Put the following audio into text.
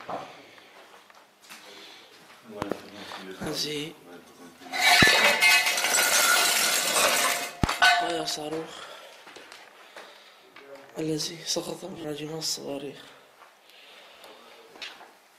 الوكيل هذه صاروخ الذي سقط من راجمها الصواريخ